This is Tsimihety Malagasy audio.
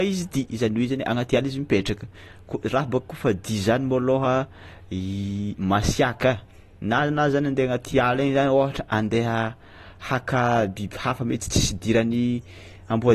izy dia izany hoe zany agnaty ala izy mipetraka ko- raha boka kaofa dia zany malôha masiàka na anà zany andeha agnaty ala igny zany ôhatra andeha haka biby hafa mety tsisy idiran'ny